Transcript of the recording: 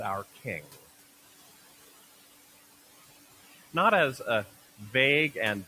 our King. Not as a vague and